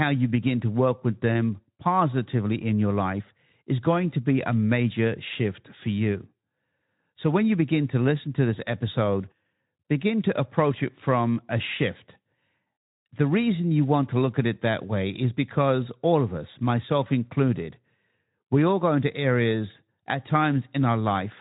you begin to work with them positively in your life is going to be a major shift for you. So, when you begin to listen to this episode, begin to approach it from a shift. The reason you want to look at it that way is because all of us, myself included, we all go into areas at times in our life